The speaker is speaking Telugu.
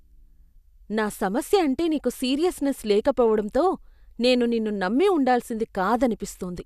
నా సమస్య అంటే నీకు సీరియస్నెస్ లేకపోవడంతో నేను నిన్ను నమ్మి ఉండాల్సింది కాదనిపిస్తోంది.